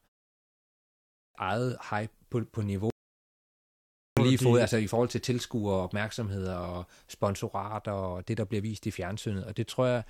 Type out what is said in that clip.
eget hype på, på niveau på lige fod, de... altså i forhold til tilskuer og opmærksomhed og sponsorater og det, der bliver vist i fjernsynet. Og det tror jeg,